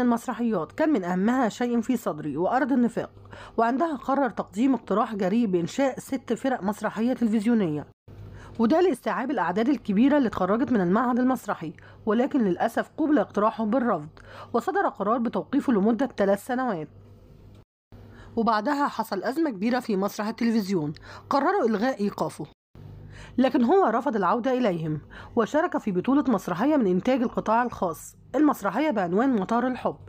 المسرحيات كان من أهمها شيء في صدري وأرض النفاق وعندها قرر تقديم اقتراح جريء بإنشاء ست فرق مسرحية تلفزيونية وده لاستيعاب الأعداد الكبيرة اللي اتخرجت من المعهد المسرحي ولكن للأسف قبل اقتراحه بالرفض وصدر قرار بتوقيفه لمدة ثلاث سنوات وبعدها حصل أزمة كبيرة في مسرح التلفزيون قرروا إلغاء إيقافه لكن هو رفض العودة إليهم وشارك في بطولة مسرحية من إنتاج القطاع الخاص المسرحية بعنوان مطار الحب